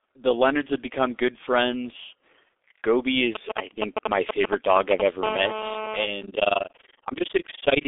the Leonards have become good friends. Gobi is, I think, my favorite dog I've ever met. And uh, I'm just excited